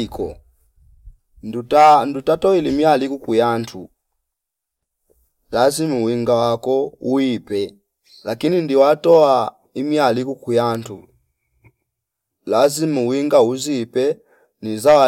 nduta ndutata woili mialiku kuyantu lazima uwinga wako uwipe lakini ndiwatoa inialiku kuyantu lazima uwinga uzipe ni zawadi